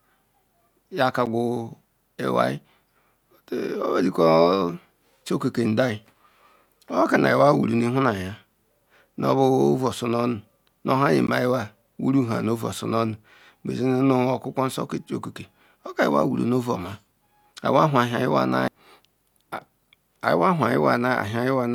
ya ka gwa iheai obediko chokeke ndai okanaim wa wara nu ihunuaya nobaovu osorninu onha nyeme iyiwa wuru nuovu osornuonu azem nu okwukwo nsor ke chikeke ngiwa wuru nu ovuoma ayiwa haehiewe nu